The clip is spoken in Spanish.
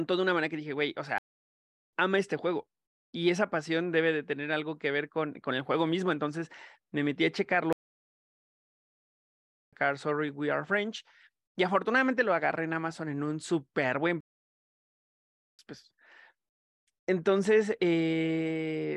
contó de una manera que dije, güey, o sea, ama este juego y esa pasión debe de tener algo que ver con, con el juego mismo. Entonces me metí a checarlo, sacar Sorry We Are French, y afortunadamente lo agarré en Amazon en un súper buen pesos. Entonces eh,